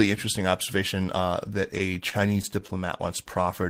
interesting observation uh, that a Chinese diplomat once proffered,